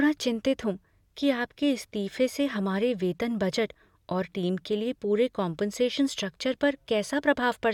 थोड़ा चिंतित हूँ कि आपके इस्तीफे से हमारे वेतन बजट और टीम के लिए पूरे कॉम्पनसेशन स्ट्रक्चर पर कैसा प्रभाव पड़